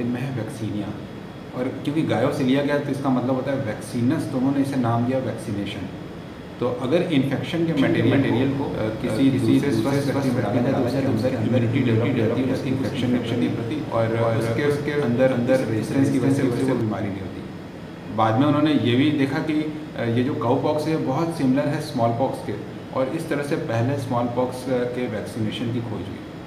में है वैक्सीनिया और क्योंकि गायों से लिया गया तो इसका मतलब होता है वैक्सीनस तो उन्होंने इसे नाम दिया वैक्सीनेशन तो अगर इन्फेक्शन के मटेरियल को किसी दूसरे स्वस्थ व्यक्ति में डाला जाए तो उसके अंदर इम्यूनिटी डेवलप हो जाती है उस इन्फेक्शन के प्रति और उसके अंदर इस रेजिस्टेंस की वजह से उसे वो बीमारी नहीं होती बाद में उन्होंने ये भी देखा कि ये जो काउ पॉक्स है बहुत सिमिलर है स्मॉल पॉक्स के और इस तरह से पहले स्मॉल पॉक्स के वैक्सीनेशन की खोज हुई